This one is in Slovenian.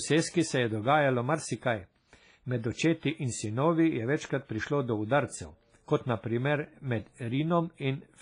soseski se je dogajalo marsikaj, med očeti in sinovi je večkrat prišlo do udarcev, kot na primer med Rinom in